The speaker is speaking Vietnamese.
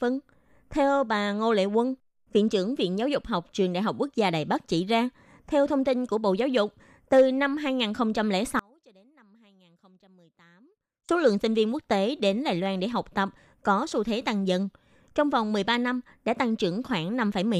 vân. Theo bà Ngô Lệ Quân, Viện trưởng Viện Giáo dục học Trường Đại học Quốc gia Đài Bắc chỉ ra, theo thông tin của Bộ Giáo dục, từ năm 2006 cho đến năm 2018, số lượng sinh viên quốc tế đến Đài Loan để học tập có xu thế tăng dần. Trong vòng 13 năm đã tăng trưởng khoảng 5,12